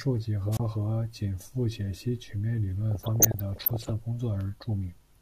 数几何和紧复解析曲面理论方面的出色工作而著名。